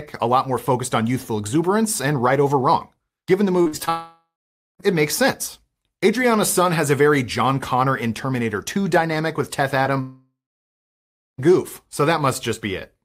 a lot more focused on youthful exuberance, and right over wrong. Given the movie's ties it makes sense. Adriana's son has a very John Connor in Terminator 2 dynamic with Teth Adam, goof, so that must just be it.